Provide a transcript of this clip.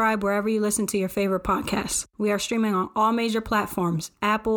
wherever you listen to your favorite podcasts. We are streaming on all major platforms Apple,